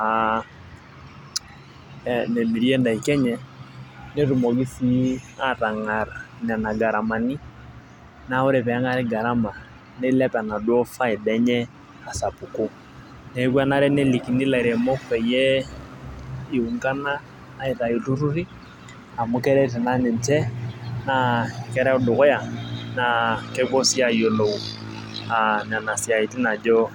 aa nemirie daikin enye. netumoki sii aatangar Nena garamani. naa ore pee egari garama nilep enaduoo faida enye asapuku. neeku enare nelikini ilaremok peyie iungana aitayu iltururi amu keret Ina ninche naa kereu dukuya naa kepuo sii aayiolou aa Nena siatin ajo